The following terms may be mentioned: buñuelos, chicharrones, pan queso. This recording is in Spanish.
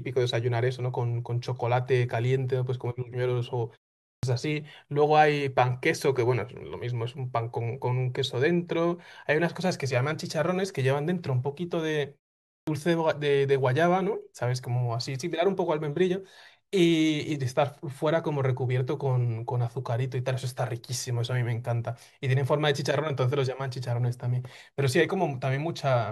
típico desayunar eso, ¿no? Con, con chocolate caliente, ¿no? pues comer buñuelos o cosas así. Luego hay pan queso, que bueno, es lo mismo, es un pan con, con un queso dentro. Hay unas cosas que se llaman chicharrones, que llevan dentro un poquito de... dulce de, gua- de- de guayaba, ¿no? ¿Sabes? Como así, similar un poco al membrillo, y, y de estar fuera como recubierto con, con azucarito y tal, eso está riquísimo, eso a mí me encanta. Y tienen forma de chicharrón, entonces los llaman chicharrones también. Pero sí, hay como también mucha,